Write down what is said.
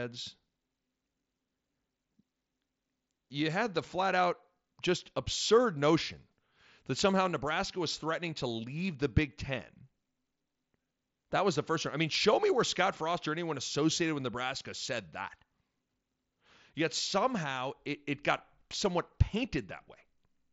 heads. You had the flat out, just absurd notion that somehow Nebraska was threatening to leave the Big Ten. That was the first one. I mean, show me where Scott Frost or anyone associated with Nebraska said that. Yet somehow it, it got somewhat painted that way.